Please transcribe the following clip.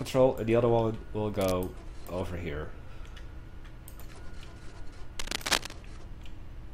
patrol and the other one will go over here.